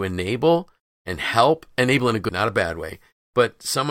enable and help, enable in a good not a bad way, but someone